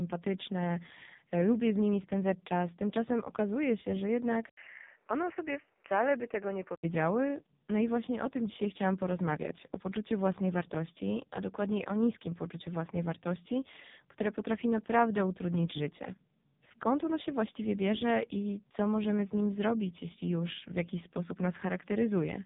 empatyczne, e, lubię z nimi spędzać czas. Tymczasem okazuje się, że jednak one sobie wcale by tego nie powiedziały. No i właśnie o tym dzisiaj chciałam porozmawiać o poczuciu własnej wartości, a dokładniej o niskim poczuciu własnej wartości, które potrafi naprawdę utrudnić życie. Skąd ono się właściwie bierze i co możemy z nim zrobić, jeśli już w jakiś sposób nas charakteryzuje?